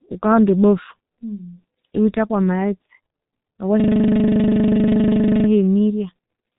wukahamba ebafu, iwutha kwamaghetse awahenirye